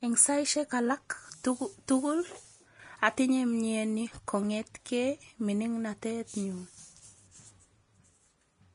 Eng saishek alak tugul atinye mnyeni kongetkei miningatet nyu.